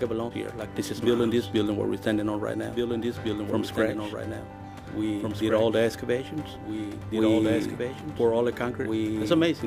I belong here, like this is my house. Building this building where we're standing on right now, from scratch. We did all the excavations. We